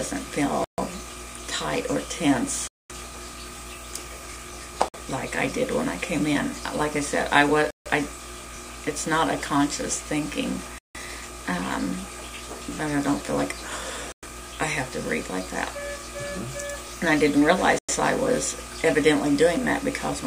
doesn't feel tight or tense like I did when I came in. Like I said, I was. I. It's not a conscious thinking, um, but I don't feel like I have to breathe like that. And I didn't realize I was evidently doing that because